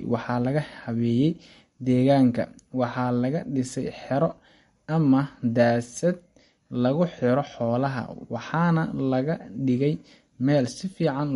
waxaa laga xaqijiyey deganka waxaa laga dise xero ama madasaad lagu xiro xolaha waxana laga dige meel sifan